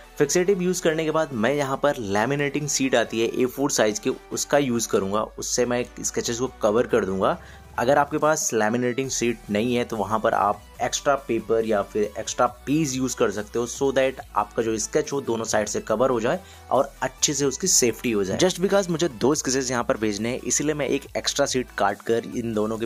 fixative use करने के बाद मैं यहाँ पर लैमिनेटिंग सीट आती है ए फोर साइज़ की उसका यूज़ करूंगा उससे मैं स्केचेस को कवर कर दूंगा अगर आपके पास लैमिनेटिंग सीट नहीं है तो वहाँ पर आप एक्स्ट्रा पेपर या फिर एक्स्ट्रा पीस यूज़ कर सकते हो सो दैट आपका जो स्केच हो दोनों साइड से कवर हो जाए और अच्छे से उसकी सेफ्टी हो जाए जस्ट बिकॉज मुझे दो स्केचेस यहाँ पर भेजने हैं इसीलिए मैं एक एक्स्ट्रा सीट काट कर इन दोनों के